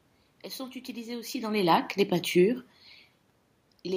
Elles sont utilisées aussi dans les laques, les peintures, les